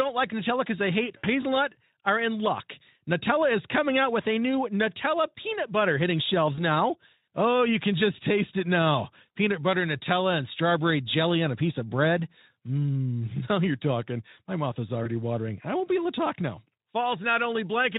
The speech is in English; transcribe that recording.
don't like Nutella because they hate hazelnut are in luck. Nutella is coming out with a new Nutella peanut butter hitting shelves now. Oh, you can just taste it now. Peanut butter, Nutella, and strawberry jelly on a piece of bread. Mmm, now you're talking. My mouth is already watering. I won't be able to talk now. Fall's not only blanketing